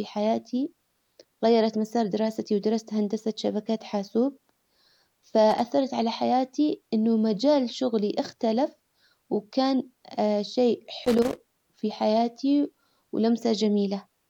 حياتى غيرت مسار دراستى ودراسة هندسة شبكات حاسوب فأثرت على حياتى أن مجال شغلي اختلف وكان شئ حلو فى حياتى ولمسة جميلة.